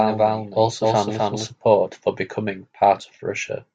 Navalny also found little support for becoming part of Russia.